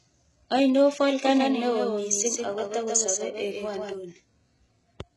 Ainon volkanik neo miising' agotagosabe eng' ng'wonynduni